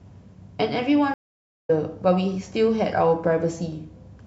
and everyone other but we still had our privacy